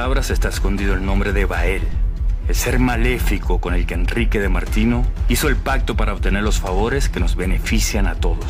palabras está escondido el nombre de Bael, el ser maléfico con el que Enrique de Martino hizo el pacto para obtener los favores que nos benefician a todos.